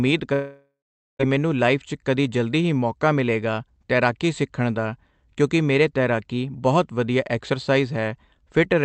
ਉਮੀਦ ਕਰਦਾ ਕਿ ਮੈਨੂੰ ਲਾਈਫ਼ 'ਚ ਕਦੀ ਜਲਦੀ ਹੀ ਮੌਕਾ ਮਿਲੇਗਾ ਤੈਰਾਕੀ ਸਿੱਖਣ ਦਾ ਕਿਉਂਕਿ ਮੇਰੇ ਤੈਰਾਕੀ ਬਹੁਤ ਵਧੀਆ ਐਕਸਸਾਈਜ਼ ਹੈ ਫਿੱਟ